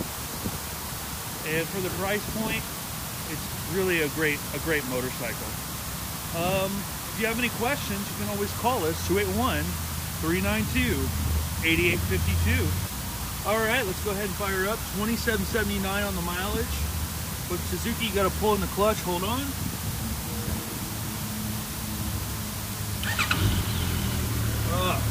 And for the price point, it's really a great, a great motorcycle. Um, if you have any questions, you can always call us 281 392 8852. All right, let's go ahead and fire up. 2779 on the mileage. But Suzuki, you gotta pull in the clutch, hold on. Oh,